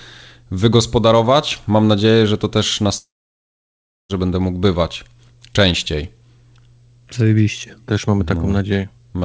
wygospodarować. Mam nadzieję, że to też na że będę mógł bywać częściej. Zajebiście. Też mamy taką no. nadzieję.